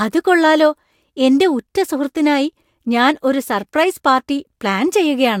അത് കൊള്ളാലോ! എന്‍റെ ഉറ്റ സുഹൃത്തിനായി ഞാൻ ഒരു സർപ്രൈസ് പാർട്ടി പ്ലാന്‍ ചെയ്യുകയാണ്.